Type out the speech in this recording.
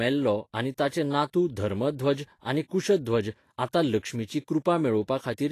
मेल्लो आनी ताचे नातू धर्मध्वज आनी कुशध्वज आतां लक्ष्मीची कृपा मेळोवपा खातीर